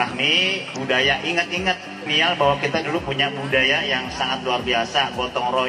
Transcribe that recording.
silaturahmi, budaya. Ingat-ingat milenial bahwa kita dulu punya budaya yang sangat luar biasa, gotong